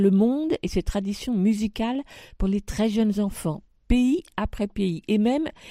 le monde et ses traditions musicales pour les très jeunes enfants, pays après pays et même